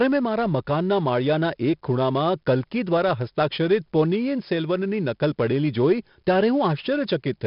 મેં મારા મકાનના માળિયાના એક ખૂણામાં કલ્કી દ્વારા હસ્તાક્ષરિત પોન્નિયિન સેલ્વનની નકલ પડેલી જોઈ, ત્યારે હું આશ્ચર્યચકિત